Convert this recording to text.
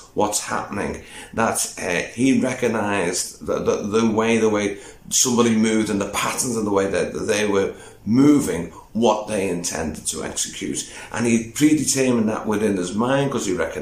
what's happening that uh, he recognised the, the, the way the way somebody moved and the patterns of the way that they were moving what they intended to execute. And he predetermined that within his mind because he